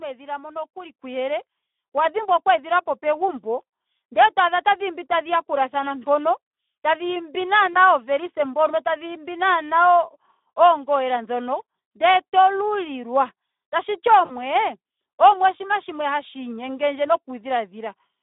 edhilamo nokuli kuyele. wa dhimbwa okweedhilapo pegumbo ndele to adha tadhiimbi tdhi yakulathana mpono. tadhiimbi naana oovelise mpono. tadhiimbi naana oongowela dhono. ndele to lulilwa. Tashiti oomwe oomwe oshinima shimwe hashi nyengendje noku dhiladhila